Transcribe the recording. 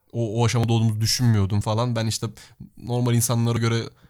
o, o aşamada olduğumuzu düşünmüyordum falan. Ben işte normal insanlara göre